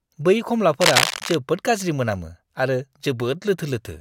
बै खमलाफोरा जोबोद गाज्रि मोनामो आरो जोबोद लोथो लोथो।